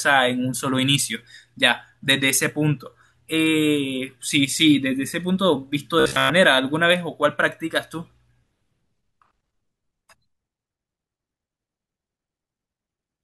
en un solo inicio, ya, desde ese punto. Eh, sí, sí, desde ese punto visto de esa manera, ¿alguna vez o cuál practicas tú?